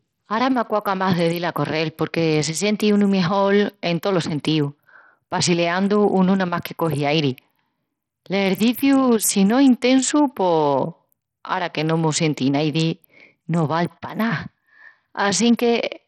Ara m'aquaca más de dil a correl porque se sienti unu mejol en tolos sentíus. Passileandu unu namás que cogi airi. L'exerciciu si no es intesu pos, ara que no mos sienti naidi, no val pa ná. Assinque